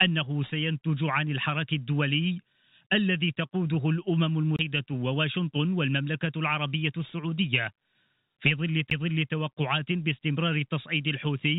أنه سينتج عن الحراك الدولي الذي تقوده الأمم المتحدة وواشنطن والمملكة العربية السعودية في ظل توقعات باستمرار التصعيد الحوثي